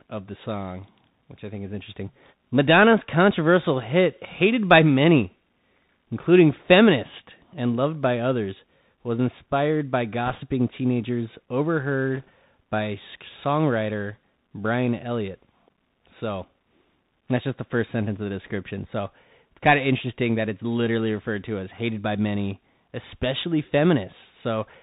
of the song, which I think is interesting. Madonna's controversial hit, hated by many, including feminists and loved by others was inspired by gossiping teenagers overheard by songwriter Brian Elliot. So that's just the first sentence of the description. So it's kind of interesting that it's literally referred to as hated by many, especially feminists. So